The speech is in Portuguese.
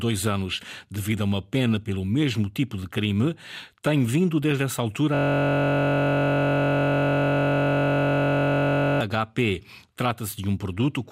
dois anos devido a uma pena pelo mesmo tipo de crime tem vindo desde essa altura alfa-PHP, Trata-se de um produto com